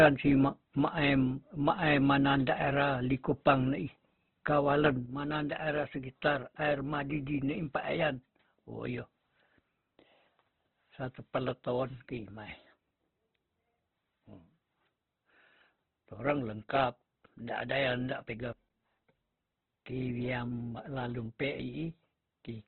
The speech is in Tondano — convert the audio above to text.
sima- maem- maem mananda era likupang neih kawalen mananda era sigitar aermadidi neim paeyan woiyoh, satu peleton kei maeh torang lengkap nda da yang nda pengang. kei wiam malalumpe iih kei